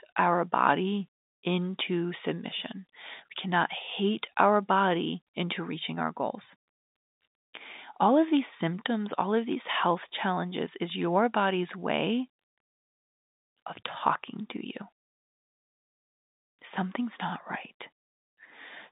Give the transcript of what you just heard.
our body into submission. We cannot hate our body into reaching our goals. All of these symptoms, all of these health challenges is your body's way of talking to you. Something's not right.